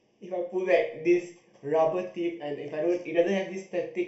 if I pull back this rubber tip and if I don't it doesn't have this static